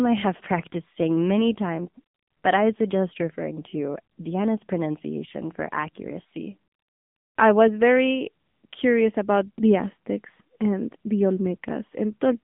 I have practiced saying many times, but I suggest referring to Diana's pronunciation for accuracy. I was very curious about the Aztecs and the Olmecas and